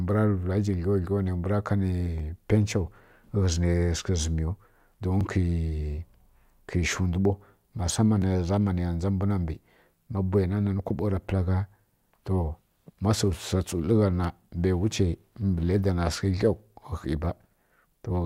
mbwa vǝla ka zhi rǝ pwi tlǝni kami paincho ghǝzǝ nai sǝghǝ zǝm ya don kǝi shi ndwu ɓau wambwa shǝrǝ irin zamaniya ndza mbu mbi ma bwai na nani kaɓo mbǝ pǝla gha ma tsu dlǝri wsu gha rǝ na bau wuchai glau nǝgharǝ nǝ kha mbǝ laida khi ba